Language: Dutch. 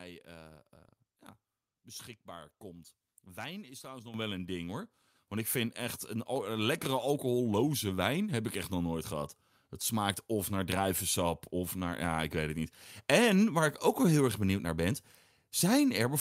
eh, eh, beschikbaar komt. Wijn is trouwens nog wel een ding hoor. Want ik vind echt een, lekkere alcoholloze wijn heb ik echt nog nooit gehad. Het smaakt of naar druivensap of naar. Ja, ik weet het niet. En waar ik ook wel heel erg benieuwd naar ben. Zijn er